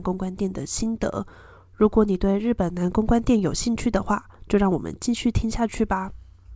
宫关店的心得。如果你对日本南宫关店有兴趣的话，就让我们继续听下去吧。